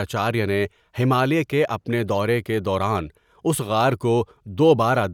شنکراچاریہ نے ہمالیہ کے اپنے دورے کے دوران اس غار کو دوبارہ